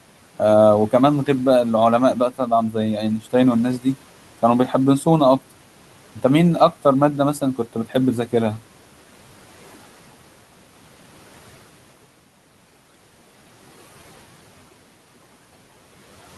آه وكمان غير بقى العلماء بقى طبعا زي اينشتاين والناس دي كانوا بيحبسونا اكتر انت مين اكتر مادة مثلا كنت بتحب تذاكرها